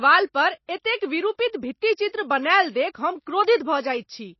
देबालपर एतेक विरूपित भित्तिचित्र बनाएल देख हम क्रोधित भय जाइत छी ।